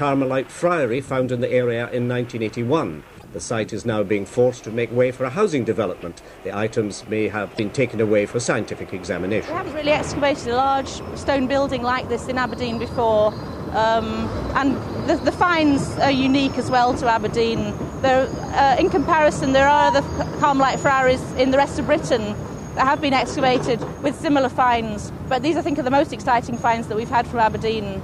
Carmelite friary found in the area in 1981. The site is now being forced to make way for a housing development. The items may have, been taken away for scientific examination. We haven't really excavated a large stone building like this in Aberdeen before. Um, and the, the, finds are unique as well to Aberdeen. Uh, in comparison, there are other Carmelite Friaries in the rest of Britain that have been excavated with similar finds, but these I think are the most exciting finds that we've had from Aberdeen.